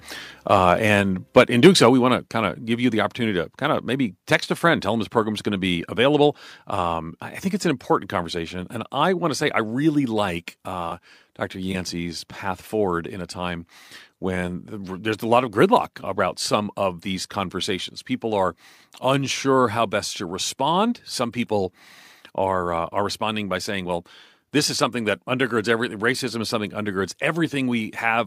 Uh, and but in doing so, we want to kind of give you the opportunity to kind of maybe text a friend, tell them this program is going to be available. Um, I think it's an important conversation, and I want to say I really like uh, Dr. Yancey's path forward in a time when there's a lot of gridlock about some of these conversations. People are unsure how best to respond. Some people are uh, are responding by saying, "Well, this is something that undergirds everything. Racism is something undergirds everything we have,